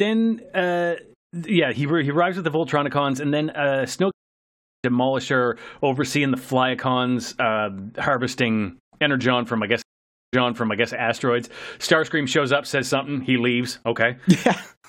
then, uh, yeah, he, he arrives with the Voltronicons, and then uh, Snowcat, Demolisher overseeing the Flyacons uh, harvesting Energon from, I guess, asteroids. Starscream shows up, says something, he leaves. Okay. Yeah.